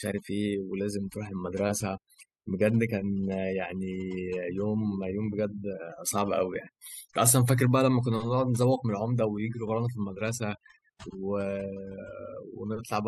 ومش عارف ايه ولازم تروح المدرسة بجد كان آه، يعني يوم يوم بجد آه، صعب قوي يعني انت اصلا فاكر بقى لما كنا نقعد نزوق من العمدة ويجري ورانا في المدرسة و... ونطلع